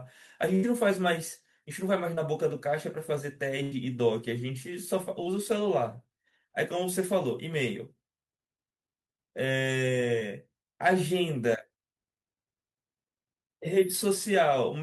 a gente não faz mais, a gente não vai mais na boca do caixa para fazer TED e DOC, a gente só fa- usa o celular. Aí como você falou, e-mail, é, agenda. Rede social,